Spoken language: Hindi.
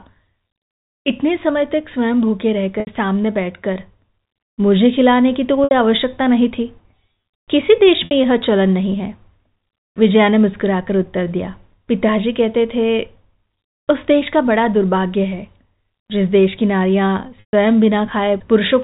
इतने समय तक स्वयं भूखे रहकर सामने बैठकर मुझे खिलाने की तो कोई आवश्यकता नहीं थी किसी देश में यह चलन नहीं है विजया ने मुस्कुराकर उत्तर दिया पिताजी कहते थे उस देश का बड़ा दुर्भाग्य है जिस देश की नारियाँ स्वयं बिना खाए पुरुषों